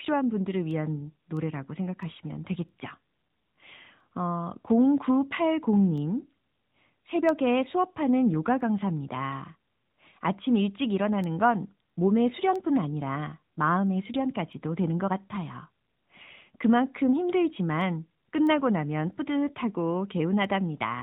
필요한 분들을 위한 노래라고 생각하시면 되겠죠. 어, 0980님, 새벽에 수업하는 요가 강사입니다. 아침 일찍 일어나는 건 몸의 수련뿐 아니라 마음의 수련까지도 되는 것 같아요. 그만큼 힘들지만 끝나고 나면 뿌듯하고 개운하답니다.